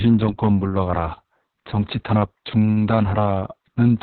유신 정권 물러가라, 정치 탄압 중단하라는